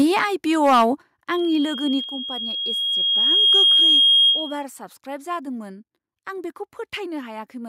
बे आइ पि अ'आव आंनि लोगोनि कम्पानीया इसेबां गोख्रै अ'भार साब्सक्राइब जादोंमोन, आं बेखौ फोथायनो हायाखैमोन!